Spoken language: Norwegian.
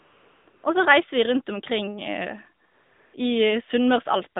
Og så reiste vi rundt omkring i Sunnmørsalpene.